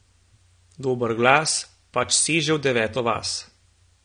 Dober glas pač seže v deveto vas.